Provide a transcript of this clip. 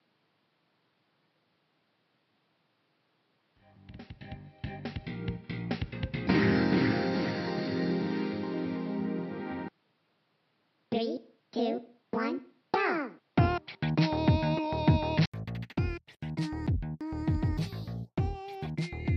Three, two,